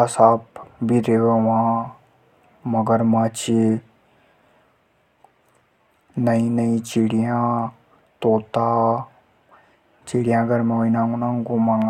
काने।